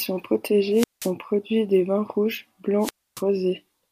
protégée produit des vins rouges, blancs rosés.